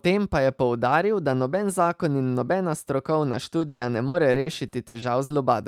tem pa je poudaril, da noben zakon in nobena strokovna študija ne more rešiti težav z